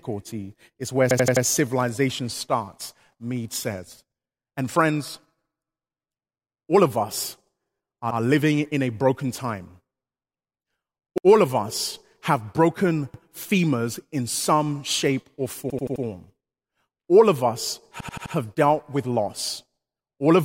difficulty is where civilization starts, Mead says. And friends, all of us are living in a broken time. All of us have broken femurs in some shape or form. All of us have dealt with loss. All of